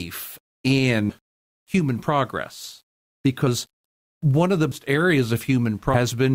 in human progress because one of the areas of human progress has been